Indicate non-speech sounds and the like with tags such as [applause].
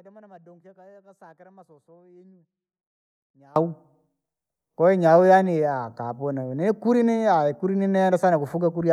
nyau, kwahiyo nyau yaani [hesitation] kapune ni kuri niyaee kuri ni- naenda saana kufuga kuri